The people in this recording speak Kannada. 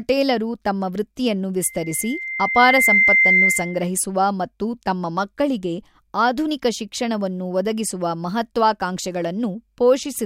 ಪಟೇಲರು ತಮ್ಮ ವೃತ್ತಿಯನ್ನು ವಿಸ್ತರಿಸಿ, ಅಪಾರ ಸಂಪತ್ತನ್ನು ಸಂಗ್ರಹಿಸುವ ಮತ್ತು ತಮ್ಮ ಮಕ್ಕಳಿಗೆ ಆಧುನಿಕ ಶಿಕ್ಷಣವನ್ನು ಒದಗಿಸುವ ಮಹತ್ವಾಕಾಂಕ್ಷೆಗಳನ್ನು ಪೋಷಿಸಿದರು.